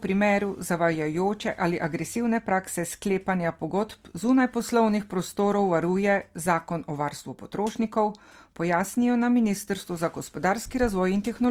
primeru zavajajoče ali agresivne prakse sklepanja pogodb zunaj poslovnih prostorov varuje zakon o varstvu potrošnikov, pojasnijo na ministrstvu za gospodarski razvoj in